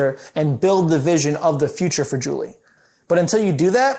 and build the vision of the future for Julie. But until you do that,